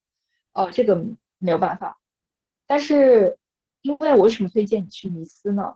呃，这个没有办法。但是，因为我为什么推荐你去尼斯呢？